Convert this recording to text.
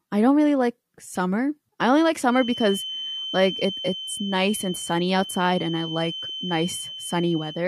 I don't really like summer. I only like summer because like it, it's nice and sunny outside, and I like nice sunny weather.